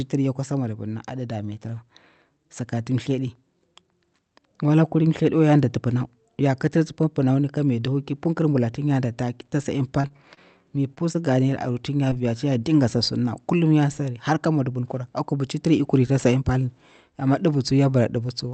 tiri yakwa sa mwa dubu ni. Sakanɗa ti mthli a ɗi wala kulini ti mthli a diwa, yana kitirtsi pur pinau ki punkir bula tin ya data tasaimni pal ki pu siga naira aur, tin yadinga sa sur na, har ka mwadubu kura, azugu mchi a tiri ik samnya tasa imi pal, amma ndiva tsuwa ya bara divi tsuwa